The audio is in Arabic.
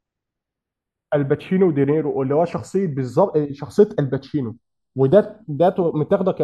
الباتشينو ودينيرو اللي هو شخصيه بالظبط شخصيه الباتشينو وده ده تو- متاخده كمان